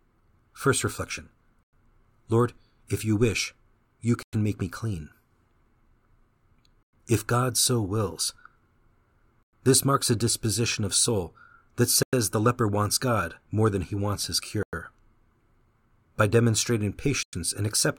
First reflection Lord, if you wish, you can make me clean. If God so wills, this marks a disposition of soul that says the leper wants God more than he wants his cure. By demonstrating patience and acceptance,